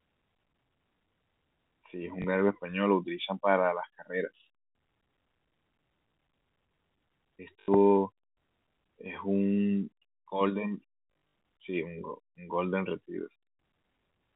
Sí, es un galgo español, lo utilizan para las carreras. Esto es un golden, sí, un, go- un golden retriever.